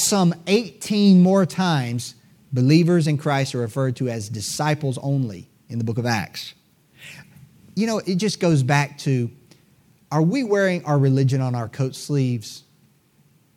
some 18 more times, believers in Christ are referred to as disciples only in the book of Acts. You know, it just goes back to are we wearing our religion on our coat sleeves?